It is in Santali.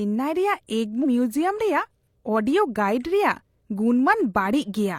ᱪᱮᱱᱱᱟᱭ ᱨᱮᱭᱟᱜ ᱮᱜᱢᱳᱨ ᱢᱤᱭᱩᱡᱤᱭᱟᱢ ᱨᱮᱭᱟᱜ ᱚᱰᱤᱣᱳ ᱜᱟᱭᱤᱰ ᱨᱮᱭᱟᱜ ᱜᱩᱱᱢᱟᱱ ᱵᱟᱹᱲᱤᱡ ᱜᱮᱭᱟ ᱾